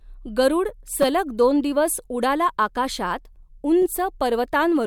गरुड सलग दॊन दिवस उडाला आकाशात, उंच पर्वतां